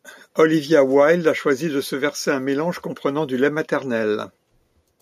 Olivia Wilde a choisi de se verser un mélange comprenant du lait maternel.